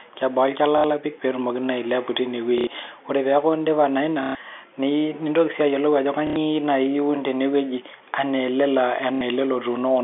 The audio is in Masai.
ore liindip ine wueji nintoki ayiolou ajo kainyio iun tine wueji, enaa ele lotuuno,